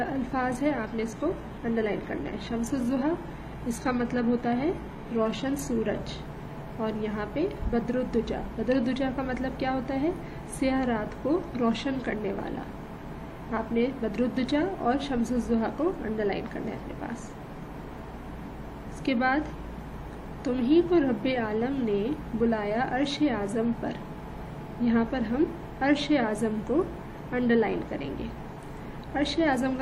अल्फाज है आपने इसको अंडरलाइन करना है शमसुजुहा इसका मतलब होता है रोशन सूरज और यहाँ पे बदरुद्दुजा बदरुद्दुजा का मतलब क्या होता है सियाह रात को रोशन करने वाला आपने बदरुद्दुजा और शमसुजुहा को अंडरलाइन करना है अपने पास इसके बाद तुम्ही को रब आलम ने बुलाया अर्श आज़म पर यहाँ पर हम अरश आज़म को अंडरलाइन करेंगे अर्श आज़म